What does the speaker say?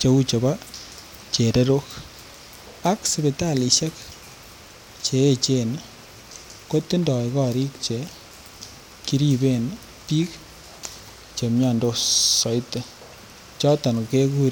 cheu chebo chererok ak sipitalisiek Che echen kotindoi korik Che kiriben bik Che miandos soiti Che kikuren